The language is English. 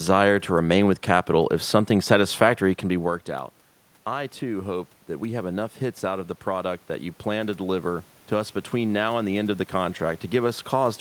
desire to remain with Capitol if something satisfactory can be worked out. I too hope that we have enough hits out of the product that you plan to deliver to us between now and the end of the contract to give us cause to